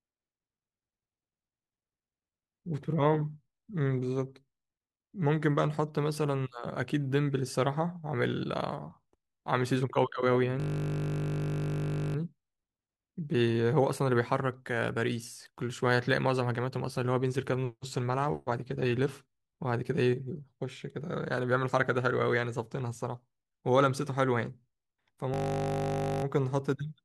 وترام مم، بالظبط ممكن بقى نحط مثلا اكيد ديمبلي الصراحه عامل آه، عامل سيزون قوي قوي قوي يعني بي هو اصلا اللي بيحرك آه، باريس كل شويه هتلاقي معظم هجماتهم اصلا اللي هو بينزل كده من نص الملعب وبعد كده يلف وبعد كده يخش كده يعني بيعمل الحركه ده حلوه قوي يعني ظابطينها الصراحه وهو لمسته حلوه يعني فممكن نحط دي